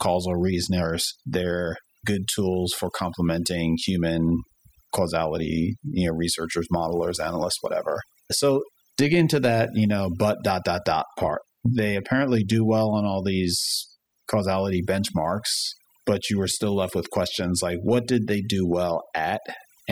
causal reasoners, they're good tools for complementing human causality, you know, researchers, modelers, analysts, whatever. So dig into that, you know, but dot dot dot part. They apparently do well on all these causality benchmarks but you were still left with questions like what did they do well at